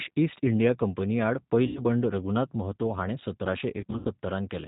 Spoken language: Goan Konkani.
ईस्ट इंडिया कंपनीआड पयलें बंड रघुनाथ महतो हाणें सतराशें एकुणसत्तरांत केलें.